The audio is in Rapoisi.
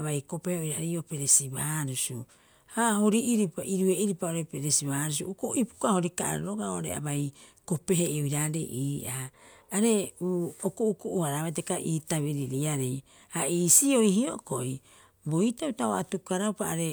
bai kopehe oiraare ii'oo peresibaarusu. Ha hoiri'iripa iru'e'iripa oo'ore peresibaarusu uka horika'aro roga'a oo'ore abai kopehe oiraarei ii'aa. Are o ku'uku'u- haraabaa hitaka ii tabiririarei, ha iisioi hioko'i. boitau ta o atukaraupa are